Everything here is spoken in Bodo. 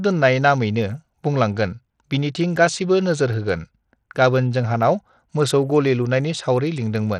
दोन्नाय नामैनो बुंलांगोन बिनिथिं गसिबो नोजोर होगोन गाबोन जोंहानाव मोसौ गलि लुनायनि सावरि लिंदोंमोन